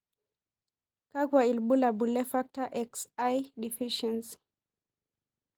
Kakwa ibulabul le Factor XI deficiency?